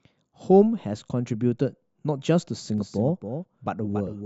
home has contributed not just to Singapore but the world